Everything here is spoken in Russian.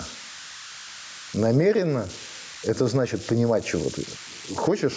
Намеренно – это значит понимать, чего ты хочешь,